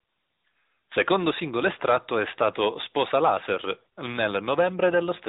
Secondo singolo estratto è stato "Sposa Laser", nel novembre dello